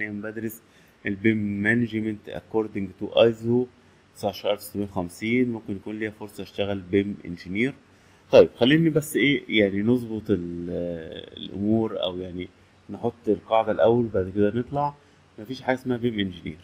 بدرس البيم مانجمنت اكوردنج تو ايزو 19650 ممكن يكون ليا فرصة اشتغل بيم انجينير طيب خليني بس ايه يعني نظبط الامور او يعني نحط القاعدة الاول بعد كده نطلع مفيش حاجه اسمها بيم انجينير